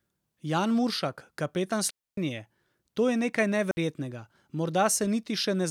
Jan Muršak, kapetan Slovenije: "To je nekaj neverjetnega, morda se niti še ne